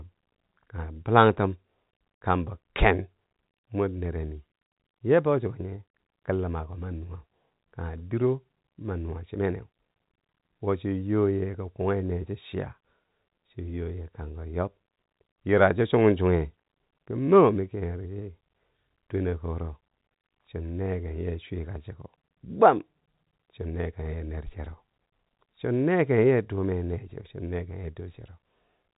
kanghe bilangtum kambo ƙen mor nere mi ye bo chiko ye, ki lumako ma nuwa kanghe diro ma nuwa chine neu wo cho yoo ye ki kunnghe nee chi chiya chi yoo ye kangko yob yira cho chungchunghe ki mo miki e- e- ny ki dweneko wuro chon neken ye chwika cheko gwam, chon neken ye ner chero chon neken ye dume nee cheu chon neken ye dor chero,